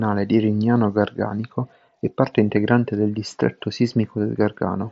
comunale di Rignano Garganico è parte integrante del distretto sismico del Gargano.